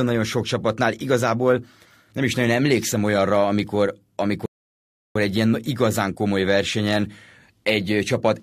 nagyon-nagyon sok csapatnál igazából nem is nagyon emlékszem olyanra, amikor, amikor egy ilyen igazán komoly versenyen egy csapat